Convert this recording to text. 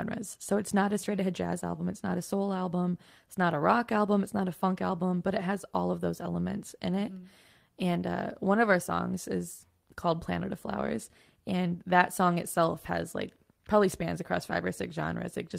genres. So it's not a straight ahead jazz album, it's not a soul album, it's not a rock album, it's not a funk album, but it has all of those elements in it. Mm-hmm. And uh, one of our songs is called Planet of Flowers, and that song itself has like probably spans across five or six genres. It just